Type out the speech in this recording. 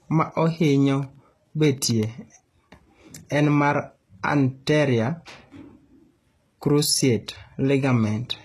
ma ohinyo betie en mar anterior cruciate ligament